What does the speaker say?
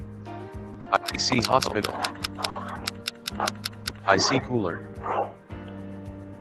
I see hospital. I see cooler.